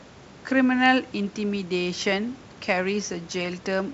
criminal intimidation carries a jail term